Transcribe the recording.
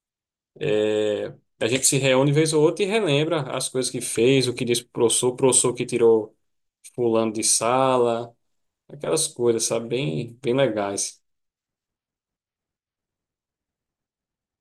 é, A gente se reúne vez ou outra e relembra as coisas que fez, o que disse pro professor, o professor que tirou fulano de sala. Aquelas coisas, sabe? Bem, bem legais.